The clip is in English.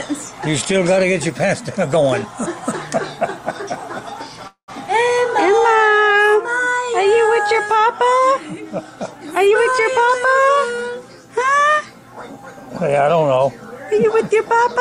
you still gotta get your pants going. Emma, Emma, are you with your papa? Are you with your papa? Huh? Hey, I don't know. Are you with your papa?